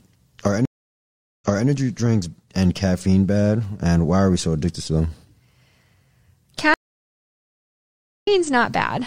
are energy drinks and caffeine bad? And why are we so addicted to them? Caffeine's not bad.